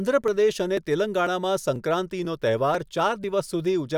આંધ્રપ્રદેશ અને તેલંગાણામાં સંક્રાંતિનો તહેવાર ચાર દિવસ સુધી